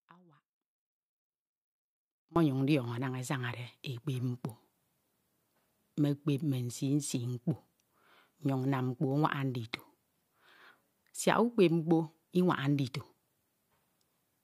onyan ndiọnọ naña esonade ekpep mkpo mmekpep mme nsiinsii mkpo nnyin nnam mkpo anqaña ndito siak ukpep mkpo inwaña